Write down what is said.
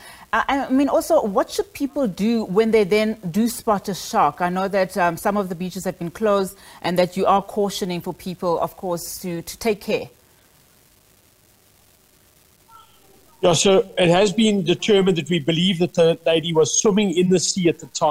uh, I, mean, also, what should people do when they then do spot a shark? I know that um, some of the beaches have been closed and that you are cautioning for people, of course, to, to take care. Yeah, so it has been determined that we believe that the lady was swimming in the sea at the